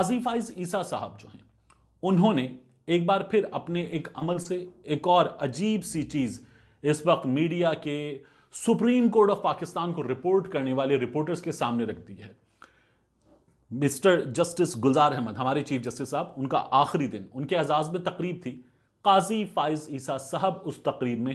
काजी फाइज ईसा साहब जो हैं उन्होंने एक बार फिर अपने एक अमल से एक और अजीब सी चीज़ इस वक्त मीडिया के सुप्रीम कोर्ट ऑफ पाकिस्तान को रिपोर्ट करने वाले रिपोर्टर्स के सामने रख दी है मिस्टर जस्टिस गुलजार अहमद हमारे चीफ जस्टिस साहब उनका आखिरी दिन उनके एजाज में तकरीब थी काजी फाइज ईसा साहब उस तकरीब में